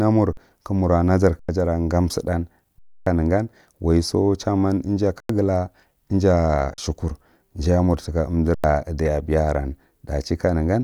amur ka mura na ɗar ka jara ga suɗɗan kanegan waiso iya kagla tika idey abiya aran dachi kanegan